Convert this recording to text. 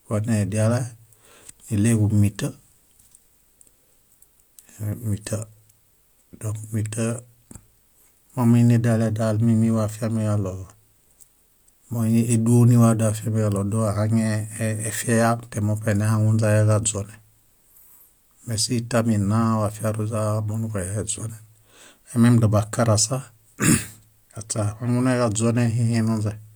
wamediala, níɭeġumita míta. Dõk míta? Momiinidele dal mími afiamiġaɭo moini éduniwa doafiamiġaɭo doehaŋe e- e- efiaya temuṗe nehaŋuźaeġaźonen. Mésitami nna wafiaruźa monuġueheźonen. Emem dobakarasa aśe ahaŋunueġaźonẽhihinuźe